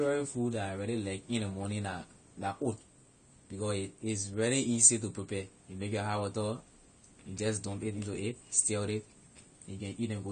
favorite food la I really like in ley morning la oat because a it’s really easy to prepare you make your hot water you just dump it into it stir it and you can eat and go